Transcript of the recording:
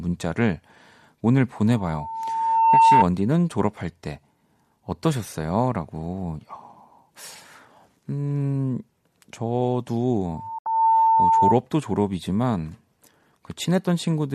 문자를 오늘 보내봐요. 혹시 원디는 졸업할 때 어떠셨어요? 라고. 음, 저도 뭐 졸업도 졸업이지만 그 친했던 친구들이랑